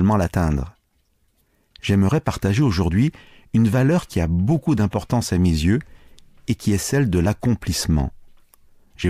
seulement l'atteindre J'aimerais partager aujourd'hui une valeur qui a beaucoup d'importance à mes yeux et qui est celle de l'accomplissement. J'ai